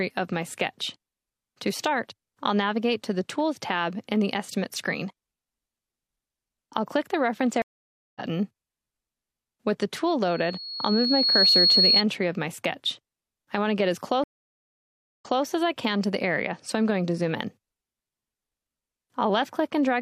of my sketch. To start, I'll navigate to the Tools tab in the Estimate screen. I'll click the Reference button with the tool loaded, I'll move my cursor to the entry of my sketch. I want to get as close as I can to the area, so I'm going to zoom in. I'll left-click and drag